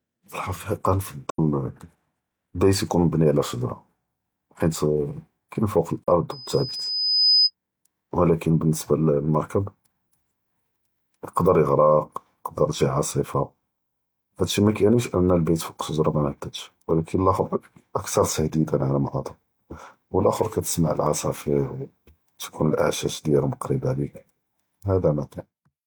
פי אלחקיקה אנה נפדל בית יכון מבני עלא שוג’רה, בחית, כאין פוק אלארצ תעבת, ולאכן באלניסבה ללמרכב יקדר יגרק, יקדר יג’יה עאספה, האד שי מא כיעמלש אן אלבית פוק שוג’רה מןעדטש, ו לאכן לאאח’ור אכתר צנדידא עלא מא אט’ן, ו לאאח’ור כתשמע אלעצאפיֵר ו תכון אלאעשאש דיאלהם קריבה ליק.